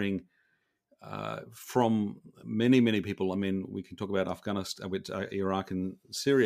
uh, from many, many people. I mean, we can talk about Afghanistan, with, uh, Iraq, and Syria,